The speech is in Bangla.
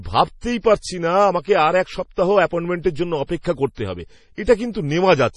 ভাবতেই পারছি না আমাকে আর এক সপ্তাহ অ্যাপয়েন্টমেন্টের জন্য অপেক্ষা করতে হবে। এটা কিন্তু নেওয়া যাচ্ছে